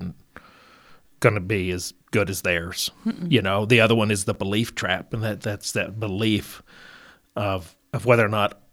isn't going to be as good as theirs. Mm-mm. You know, the other one is the belief trap, and that that's that belief of of whether or not